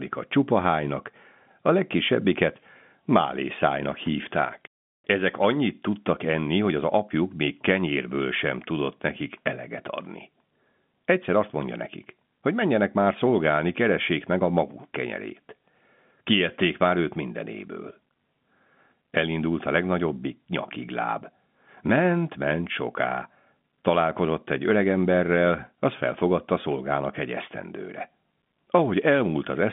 csupahájnak, a legkisebbiket málészájnak hívták. Ezek annyit tudtak enni, hogy az apjuk még kenyérből sem tudott nekik eleget adni. Egyszer azt mondja nekik, hogy menjenek már szolgálni, keressék meg a maguk kenyerét. Kiették már őt mindenéből. Elindult a legnagyobbik láb. Ment, ment soká. Találkozott egy öregemberrel, az felfogadta szolgának egy esztendőre. Ahogy elmúlt az